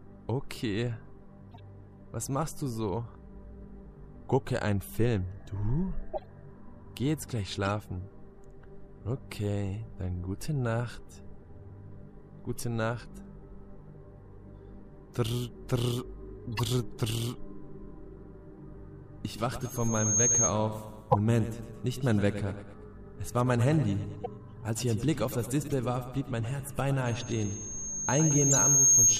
Okay. Was machst du so? Gucke einen Film. Du? Geh jetzt gleich schlafen. Okay, dann gute Nacht. Gute Nacht. Drr, drr, drr, drr. Ich wachte von meinem Wecker auf. Moment, nicht mein Wecker. Es war mein Handy. Als ich einen Blick auf das Display warf, blieb mein Herz beinahe stehen. Eingehender Anruf von